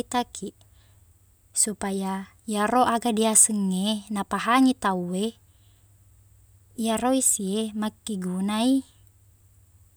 supaya iyaro aga diaseng e napahangi tau e iyero isi emakkeguna i